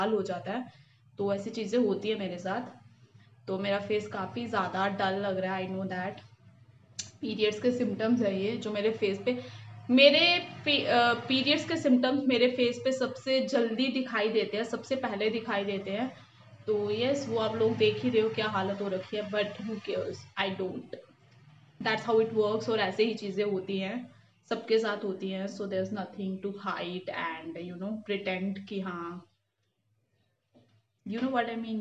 हो जाता है तो ऐसी चीज़ें होती है मेरे साथ तो मेरा फेस काफ़ी ज़्यादा डल लग रहा है आई नो दैट पीरियड्स के सिम्टम्स है ये जो मेरे फेस पे मेरे पीरियड्स के सिम्टम्स मेरे फेस पे सबसे जल्दी दिखाई देते हैं सबसे पहले दिखाई देते हैं तो यस वो आप लोग देख ही रहे हो क्या हालत हो रखी है but who cares I don't that's how it works और ऐसे ही चीज़ें होती हैं सबके साथ होती हैं so there is nothing to hide and you know pretend कि हाँ you know what I mean